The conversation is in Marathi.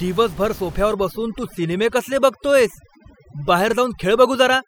दिवसभर सोफ्यावर बसून तू सिनेमे कसले बघतोयस? बाहेर जाऊन खेळ बघू जरा!